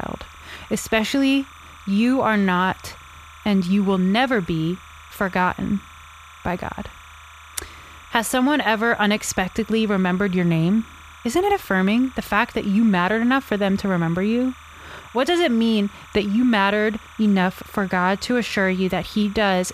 child. Especially, you are not and you will never be forgotten by God. Has someone ever unexpectedly remembered your name? Isn't it affirming the fact that you mattered enough for them to remember you? What does it mean that you mattered enough for God to assure you that He does